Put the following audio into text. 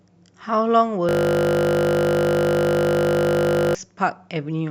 how long will Park Avenue